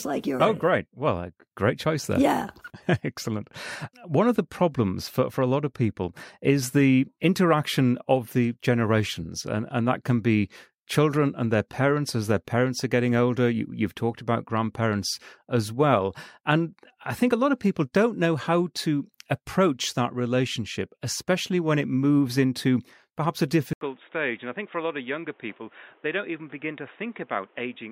like yours. Oh, great. Well, great choice there. Yeah. Excellent. One of the problems for, for a lot of people is the interaction of the generations, and, and that can be children and their parents as their parents are getting older. You, have talked about grandparents as well. And I think a lot of people don't know how to approach that relationship, especially when it moves into perhaps a difficult stage. And I think for a lot of younger people, they don't even begin to think about aging